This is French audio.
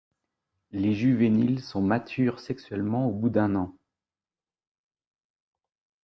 Les juvéniles sont matures sexuellement au bout d'un an.